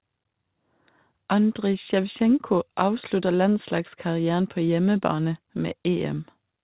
Andrij Sjevtsjenko avslutter landslagskarrieren på hjemmebane - med EM.